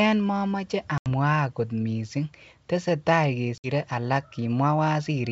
momoche amuak kot missing tesetai kesire alak kimwa waziri